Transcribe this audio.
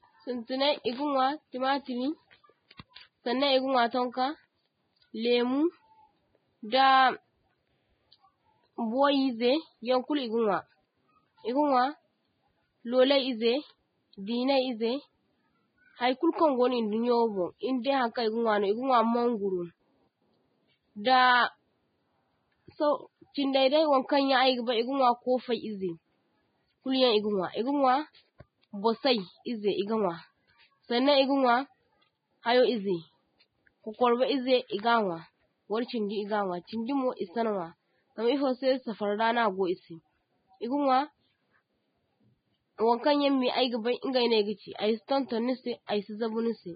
toh Sintinai iga nwa tamatiri, saŋnaŋ iga nwa tunka, lemu, daa boyi ze yaŋ kulu iga nwa, iga nwa lolai ize, dinai ize, hai kulu kaŋ gono idunyo wo bun indai haŋkaŋ iga nwano, iga nwa munguro, daa so chidai dai waŋkaŋ yaŋ aiga bai iga nwa kofai ize, kulyaŋ iga nwa, iga nwa bosai ize iga nwa. Saŋnaŋ iga nwa hayo ize korbo ize i ga nwa, bar chindi iga nwa chindi mo isaŋa nwa, zama ifose safari ra nago ise, iga nwa wankaŋyaŋ me aiga bai ingai nai ga chi, ai si tun tun nise ai si zabu nise,